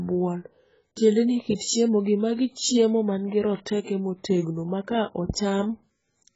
rabuon tindeni kit chiemogi magi chiemo mangi roteke motegno maka ocham